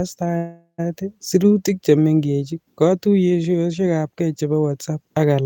kabarastaet, sirutik che mengech, kotuiyosiekab WhatsApp ak